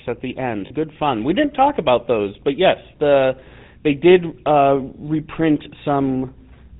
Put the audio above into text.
at the end. Good fun. We didn't talk about those, but yes, the they did uh, reprint some